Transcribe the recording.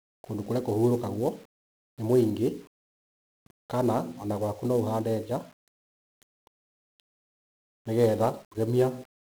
kũndũ kũrĩa kũhurũkagwo nĩ mũingĩ, kana ona gwaku no ũhande nja, nĩgetha kũgemia